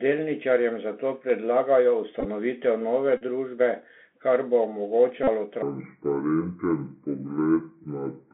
Delničarjem zato predlagajo ustanovitev nove družbe, kar bo omogočalo transparenten pogled nad